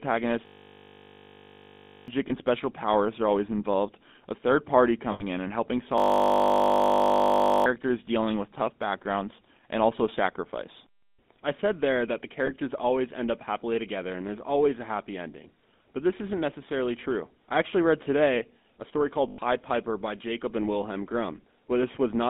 protagonists magic and special powers are always involved, a third party coming in and helping solve characters dealing with tough backgrounds, and also sacrifice. I said there that the characters always end up happily together and there's always a happy ending. But this isn't necessarily true. I actually read today a story called Pied Piper by Jacob and Wilhelm Grimm, where this was not